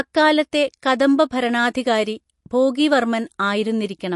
അക്കാലത്തെ കദംബഭരണാധികാരി ഭോഗിവർമൻ ആയിരുന്നിരിക്കണം.